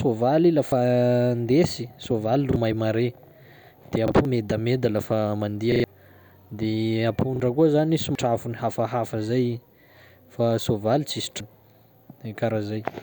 soavaly lafa ndesy soavaly lomay mare, de apondra medameda lafa mandeha, de apondra koa zany somary trafony hafahafa zay fa soavaly tsisy de karaha zay.